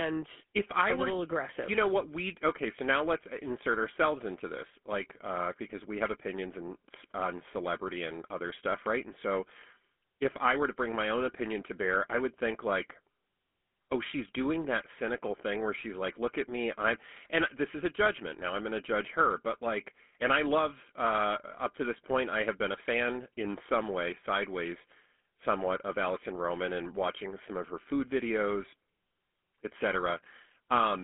and if I were, little aggressive. You know what we okay, so now let's insert ourselves into this, like uh, because we have opinions and on celebrity and other stuff, right? And so if I were to bring my own opinion to bear, I would think like oh, she's doing that cynical thing where she's like, look at me, I'm, and this is a judgment. Now I'm going to judge her, but like, and I love, uh, up to this point, I have been a fan in some way, sideways, somewhat of Alison Roman and watching some of her food videos, etc. Um,